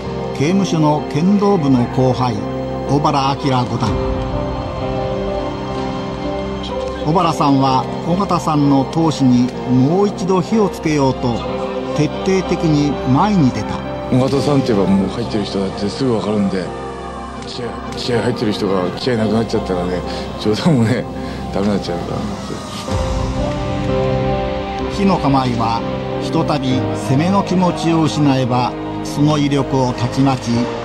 刑務所の剣道部の後輩小原明五段小原さんは尾形さんの闘志にもう一度火をつけようと徹底的に前に出た尾形さんっていえばもう気合の入ってる人だってすぐ分かるんで気合入ってる人が気合なくなっちゃったらね冗談もねダメになっちゃうから火の構えはひとたび攻めの気持ちを失えばその威力をたちまち